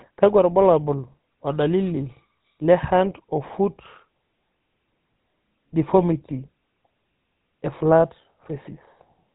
kakwa irbulabol o dalili le Hand o Foot deformity e flat facies?